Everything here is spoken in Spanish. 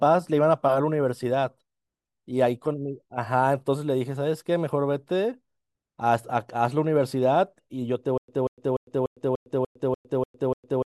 papás le iban a pagar la universidad. Y ahí con, mi- ajá, entonces le dije, ¿sabes qué? Mejor vete haz, ha- haz la universidad y yo te voy